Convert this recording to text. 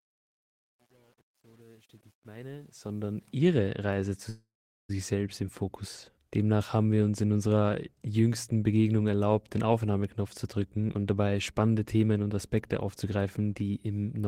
Doch in dieser Episode steht nicht meine, sondern ihre Reise zu sich selbst im Fokus. Demnach haben wir uns in unserer jüngsten Begegnung erlaubt, den Aufnahmeknopf zu drücken und dabei spannende Themen und Aspekte aufzugreifen, die im